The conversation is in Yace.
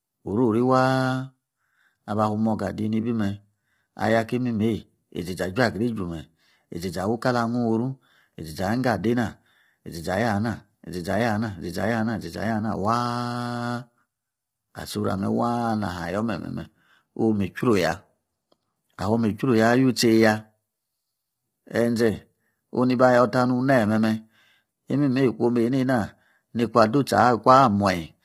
orori waa aba fu moga adii nibi me ayoor aki mimei iziza ajua grinyi juu imenyi iziza awu ikala wuoru iziza iwingo adei na iziza yaana iziza yaaha ziza yana ziza ziza yana waa asi orua me waa aleini ayoor meme me omi itchru ya. Ahomi tchru ya yu chei ya enze mi ba yoor ta nung ineme me imimei ikum eineina ni kwa du tsi ikwaa muanyi